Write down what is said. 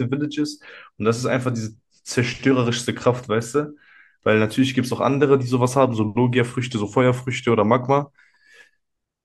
Villages. Und das ist einfach diese zerstörerischste Kraft, weißt du? Weil natürlich gibt es auch andere, die sowas haben, so Logia-Früchte, so Feuerfrüchte oder Magma.